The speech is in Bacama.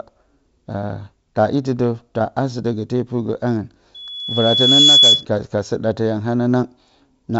aa taa iti de, taa asǝ dǝ gǝte pɨrgǝ angɨn. Vɨratǝ nǝ na ka sǝ ɗatǝ yang ananang. Na